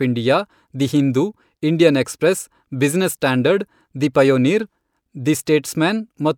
India, the Hindu, Indian Express, Business Standard, the Pioneer, the Statesman ಮತ್ತು